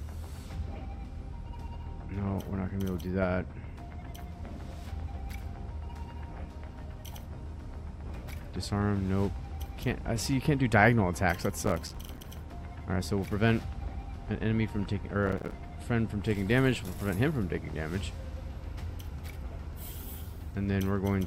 No, we're not going to be able to do that. Disarm, nope can't... I see you can't do diagonal attacks. That sucks. Alright, so we'll prevent an enemy from taking... Or a friend from taking damage. We'll prevent him from taking damage. And then we're going